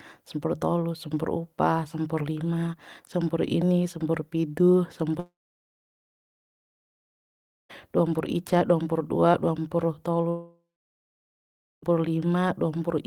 sampur tolu sampur upa sampur lima sampur ini sampur pidu sampur duampuru ica duampuru dua duampuru tolu duampuru lima duampuru